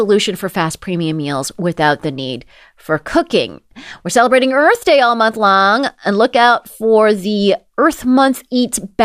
solution for fast premium meals without the need for cooking. We're celebrating Earth Day all month long, and look out for the Earth Month Eats